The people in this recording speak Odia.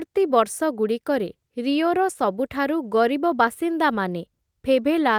ବର୍ଷଗୁଡ଼ିକରେ, ରିଓର ସବୁଠାରୁ ଗରିବ ବାସିନ୍ଦାମାନେ ଫେଭେଲାସରେ